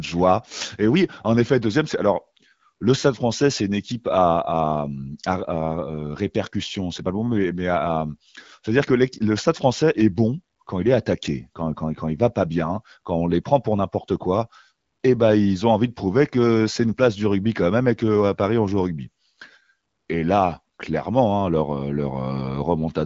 de joie. Et oui, en effet, deuxième, c'est alors le Stade Français, c'est une équipe à, à, à euh, répercussion. C'est pas le bon, mais, mais à, c'est-à-dire que le Stade Français est bon quand il est attaqué, quand, quand, quand il va pas bien, quand on les prend pour n'importe quoi. Eh ben, ils ont envie de prouver que c'est une place du rugby quand même et que à Paris on joue au rugby. Et là, clairement, hein, leur, euh, euh, remontada,